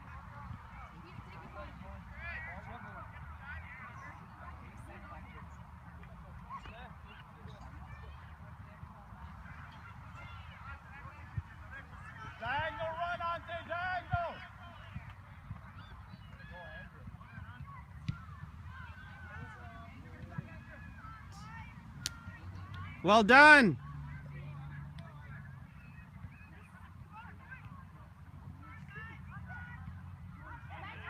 Well done.